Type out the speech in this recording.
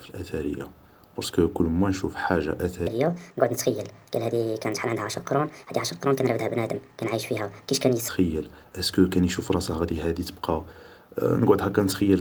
الاثرية بارسكو كل ما نشوف حاجة أثرية نڨعد نتخيل قال هادي كان شحال عندها عشر قرون هادي عشر قرون كان رفدها بنادم كان عايش فيها كيش كان يستخيل اسكو كان يشوف راسه غادي هادي تبقى نقعد هكدا نتخيل